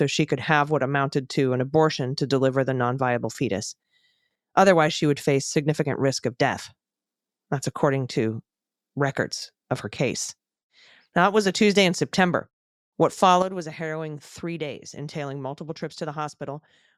so she could have what amounted to an abortion to deliver the non viable fetus. Otherwise, she would face significant risk of death. That's according to records of her case. Now, that was a Tuesday in September. What followed was a harrowing three days, entailing multiple trips to the hospital,